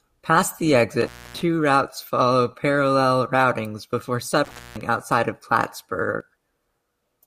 Past the exit, two routes follow parallel routings before separating outside of Plattsburgh.